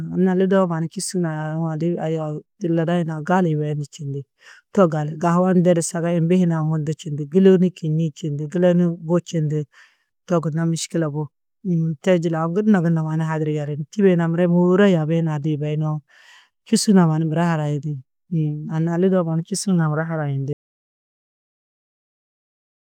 Anna-ã lidoo mannu čûsu hunã aũ adi ladai hunã gali yibeyini čindi to gali. Gahua ndedu saga mbî hunã mundu čindi, gîloni kînnii čindi, gîloni bu čindi, to gunna miškila bu. Te jiladu aũ gunna gunna mannu haduru yeri. Tîbe hunã mire môoore yaabi hunã du yibeyinoo čûsu hunã mannu mire hanayini anna-ã lidoo mannu čûsu mura hanayindi